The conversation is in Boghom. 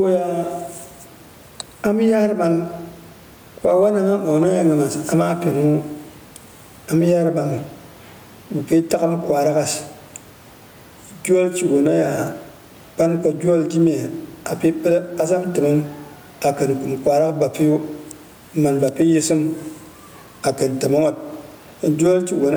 Kiguya am yaat mal ko wana mang ɓongnongyei nyimas ama pinungnwu, am yaar mal bapi tak'shim kwaraghas gyol kignnaya panko gyol gimyes api azam təmong akin təmongnyit. Gyolkkigu